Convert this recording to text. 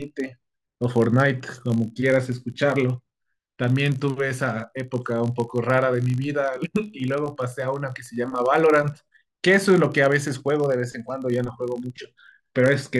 Fornite, o Fortnite, como quieras escucharlo. También tuve esa época un poco rara de mi vida y luego pasé a una que se llama Valorant, que eso es lo que a veces juego de vez en cuando, ya no juego mucho, pero es que